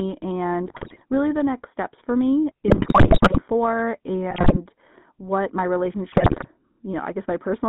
and really the next steps for me in 2024 and what my relationship you know, I guess my personal